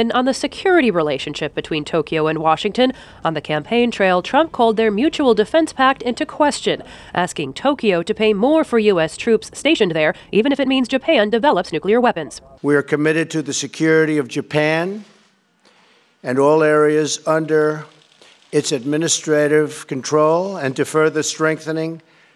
on the security relationship between Tokyo and Washington. On the campaign trail, Trump called their mutual defense pact into question, asking Tokyo to pay more for U.S. troops stationed there, even if it means Japan develops nuclear weapons. We are committed to the security of Japan and all areas under its administrative control, and to further strengthening